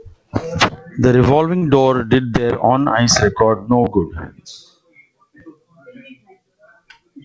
The revolving door did their on-ice record no good.